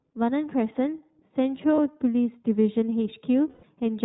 Vanda Crescent Central Police Division H Q and